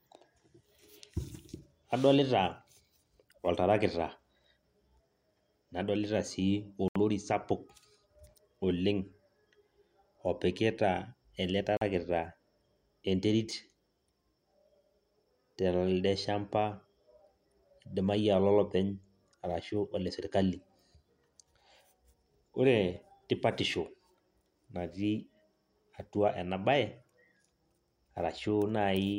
Adolita oltarakita nadolitai sii olori sapuk oleng' opikita ele tarakita enterit telde shamba idimayu aa olo lopeny' arashu ole sirkali ore tipatisho natii atua ena baye arashu naai